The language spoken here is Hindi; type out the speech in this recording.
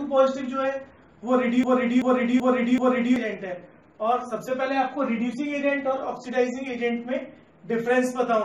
पॉजिटिव जो है वो रिड्यूसिंग एजेंट है और सबसे पहले आपको रिड्यूसिंग एजेंट और ऑक्सीडाइजिंग एजेंट में डिफरेंस पता होना